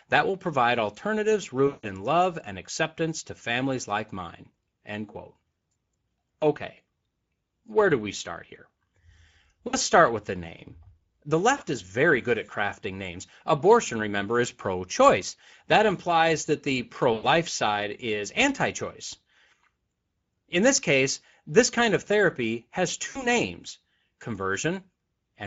That will provide alternatives rooted in love and acceptance to families like mine. End quote okay, where do we start here? Let's start with the name. The left is very good at crafting names. Abortion, remember, is pro choice. That implies that the pro life side is anti choice. In this case, this kind of therapy has two names conversion and